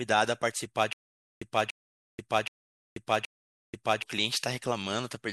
convidada a participar de cliente tá reclamando, tá perdendo